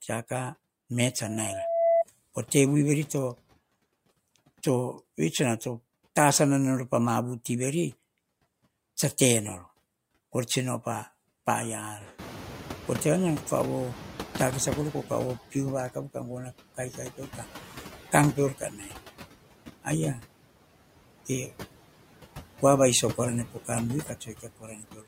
tsaka me tsa nair. Koh tsino op apaia ar, takasa kora, koh kaovo gono kora kaikai, kang kora kah rail. Aya, ke kua vai iso kora no poh